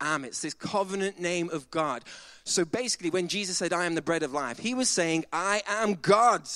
am. It's this covenant name of God. So basically, when Jesus said, I am the bread of life, he was saying, I am God.